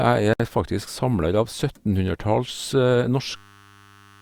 Jeg er faktisk samler av søttenhundretalls norske